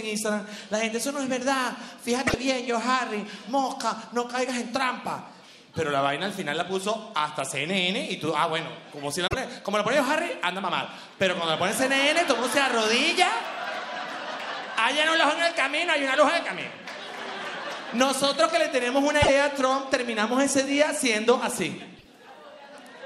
en Instagram, la gente, eso no es verdad, fíjate bien, yo Harry, mosca, no caigas en trampa. Pero la vaina al final la puso hasta CNN y tú, ah, bueno, como si la pone, como la pone Harry, anda mamá Pero cuando la pone CNN, todo el rodilla se arrodilla. Hay una luz en el camino, hay una luz en el camino. Nosotros que le tenemos una idea a Trump, terminamos ese día siendo así.